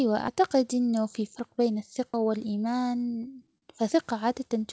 أيوا أعتقد إنو في فرق بين الثقة والإيمان، فالثقة عادةً